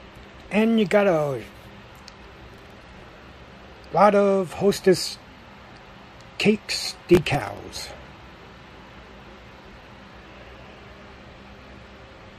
and you got a lot of hostess cakes decals.